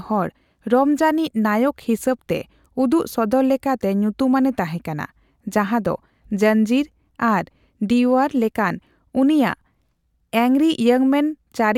ᱦᱚᱲ ᱨᱚᱢᱚᱡᱟᱱᱤᱪ ᱱᱟᱭᱚᱠ ᱦᱤᱥᱟᱹᱵᱛᱮ ᱩᱫᱩᱠ ᱥᱚᱫᱚᱨ ᱞᱮᱠᱟᱛᱮ ᱧᱩᱛᱩᱢᱟᱱᱮ ᱛᱟᱦᱮᱠᱟᱱᱟ, ᱡᱟᱦᱟ ᱫᱚ 'ᱡᱚᱧᱡᱤᱨ' ᱟᱨ 'ᱰᱤᱳᱣᱟᱨ' ᱞᱮᱠᱟᱱ ᱩᱱᱤᱭᱟᱜ ᱮᱝᱨᱤ ᱤᱭᱚᱝ ᱢᱮᱱ ᱪᱟᱹᱨᱤᱛ